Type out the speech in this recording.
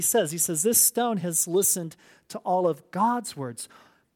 says. He says, This stone has listened to all of God's words.